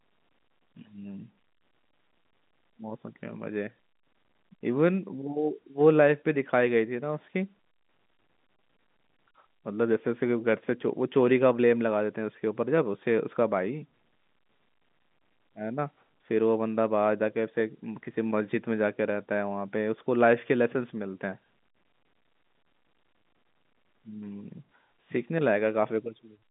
हम्म, मौसम के मजे इवन वो वो लाइफ पे दिखाई गई थी ना उसकी मतलब जैसे उसके घर से चो, वो चोरी का ब्लेम लगा देते हैं उसके ऊपर जब उससे उसका भाई है ना फिर वो बंदा बाहर जाके उसे किसी मस्जिद में जाके रहता है वहाँ पे उसको लाइफ के लेसन्स मिलते हैं हम्म, सीखने लायक है काफी कुछ